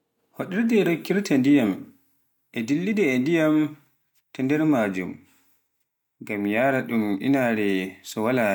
hoɗorde rokkirta ndiyam e dillada e ndiyam ta nde maajum, ngam yaare ɗum inaare so waal